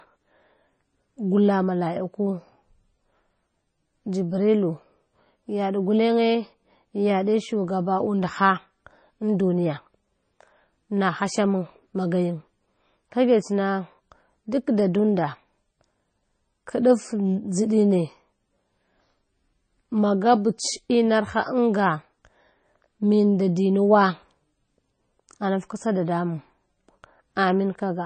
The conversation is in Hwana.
gula malaiku jabrilu yaɗ gulenge yaɗa shugaba undha un duniya na hasha mau magayang kagech na duk dadunda kaɗas ndʒdine nagbch inarha anga min nda dinuwa anafksa dadamang amin kaga